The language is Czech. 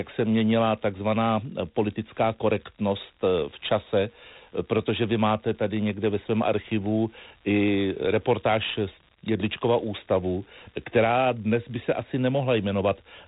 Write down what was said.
se měnila takzvaná politická korektnost v čase, protože vy máte tady někde ve svém archivu i reportáž z Jedličkova ústavu, která dnes by se asi nemohla jmenovat